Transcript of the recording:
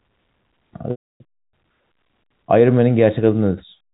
Hadi bakalım. Iron Man'in gerçek adı nedir?